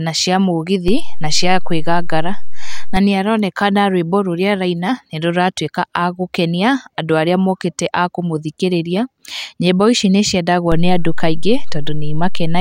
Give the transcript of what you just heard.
kana cia mũgithi, na cia kwĩgangara. Na nĩ aronekana rwĩmbo rurĩa araina nĩ rũratuĩka a gũkenia andũ arĩa mokĩte a kũmũthikĩrĩria. Nyĩmbo ici nĩ ciendagwo nĩ andũ kaingĩ tondũ nĩ imakenagia,